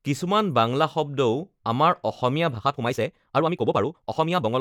কিছুমান বাংলা শব্দও আমাৰ অসমীয়া ভাষাত সোমাইছে আৰু আমি ক'ব পাৰোঁ অসমীয়া বঙলা